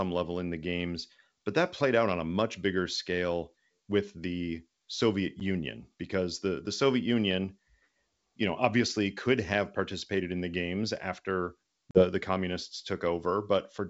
some level in the games, but that played out on a much bigger scale with the Soviet Union because the the Soviet Union you know obviously could have participated in the games after the communists took over, but for